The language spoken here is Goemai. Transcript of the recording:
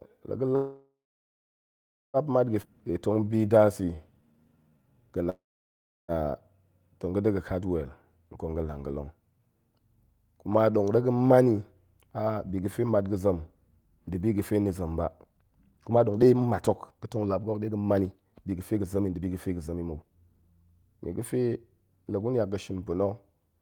na ga̱ lat mat ga̱ nɗe tong bi daas i, ga̱na tong da̱ ga̱ kat wel nkong ga̱ lang ga̱long. kuma ɗong ɗe ga̱ man i bi ga̱ fe mat ga̱ zem nda̱ bi ga̱ fe zem ba, kuma ɗong ɗe mat hok ga̱ tong lap ga̱ ho ɗe man i bi ga̱ fe ga̱ zemi, nda̱ bi ga̱ fe ga̱ zem i mou. nie ga̱ fe la gu niak ga̱ shin pa̱no,